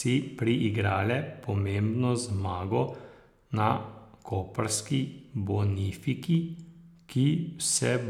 priigrale pomembno zmago na koprski Bonifiki, ki vse